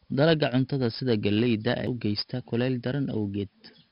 Dalagga cuntada sida galleyda u geysata kulayl daran awgeed.